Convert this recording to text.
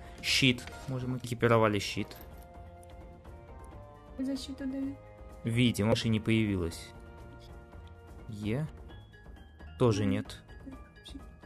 Щит можем Экипировали щит. защиту дали. Видимо, мыши не появилась. Е. Тоже нет.